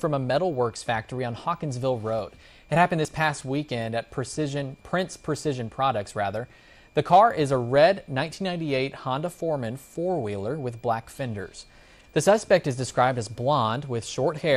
from a metalworks factory on Hawkinsville Road. It happened this past weekend at Precision Prince Precision Products rather. The car is a red 1998 Honda Foreman four-wheeler with black fenders. The suspect is described as blonde with short hair